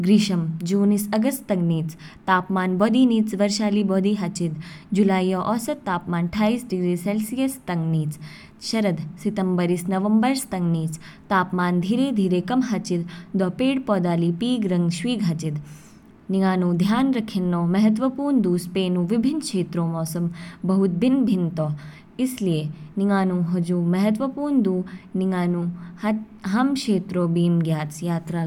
ग्रीष्म, जून ईस अगस्त तंग निच, तापमान बौधि निज वर्षा ली बौधि हाचिद, जुलाईऔ औसत तापमान ठाईस डिग्री सेलसियस तंग निच। शरद, सितंबर ईस नवंबरस तंग निच, तापमान धीरे-धीरे कम हाचिद दौ पेड़ पौधा ली पीग रंग शवीग हाचिद। निंगानु ध्यान रखेन्नो महत्वपूर्ण दु स्पेन ऊ विभिन्न क्षेत्रों मौसम बहुत भिन्न भिन्न तौ इसलिए निंगानु हुजु महत्वपूर्ण निंगानु हाम क्षेत्रों बीम ज्ञयाच यात्रा